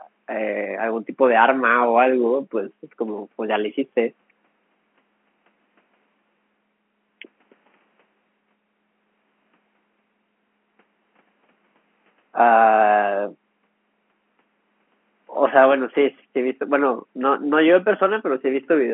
eh, algún tipo de arma o algo, pues es como, pues ya le hiciste. Ah, O sea, bueno, sí, sí, sí he visto, bueno, no, no yo en persona, pero sí he visto videos